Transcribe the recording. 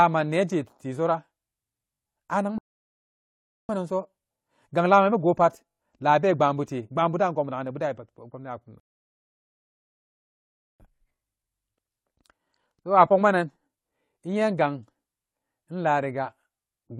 laman nee jee tesora anakmananso gang laman begopat laa beepbaan butepbaan budan gonbu nagan nebudan e bomli nyakunan don a pokmanan inyee gang inlaanga